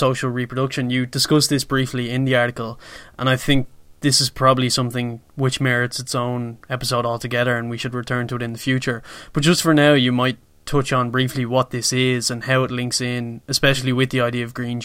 social reproduction, you discussed this briefly in the article, and I think this is probably something which merits its own episode altogether, and we should return to it in the future. But just for now, you might touch on briefly what this is and how it links in, especially with the idea of green